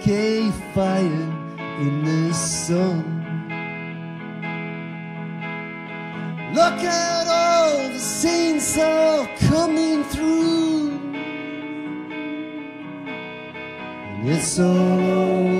a fire in the sun. Look out, all the saints are coming through. And it's all